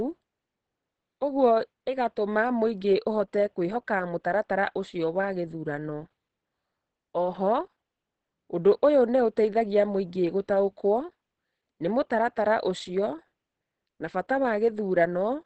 ũguo ĩgatũma mũingĩ ũhote kwĩhoka mũtaratara ũcio wa gĩthurano. Oho, ũndũ ũyũ nĩ ũteithagia mũingĩ gũtaũkwo nĩ mũtaratara ũcio na bata wa gĩthurano,